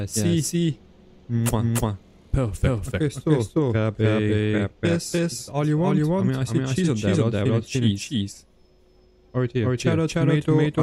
Yeah, see? Mwah. Perfect. Okay, so grab a grab this. Is it all you want? I mean, I see cheese on there, but I don't see any cheese. All right here. Cheddar, tomato,